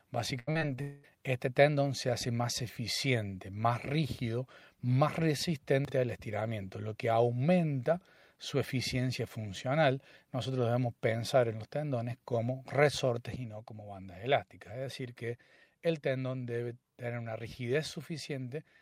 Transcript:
Básicamente, este tendón se hace más eficiente, más rígido, más resistente al estiramiento, lo que aumenta su eficiencia funcional, nosotros debemos pensar en los tendones como resortes y no como bandas elásticas. Es decir, que el tendón debe tener una rigidez suficiente